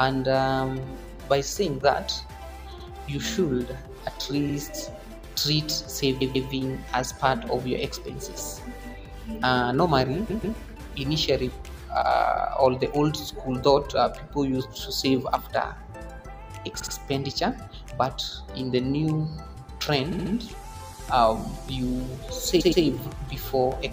and um, by saying that you should at least treat saving as part of your expenses uh, normally initially uh, the old school thought uh, people used to save after expenditure but in the new trend um, you save before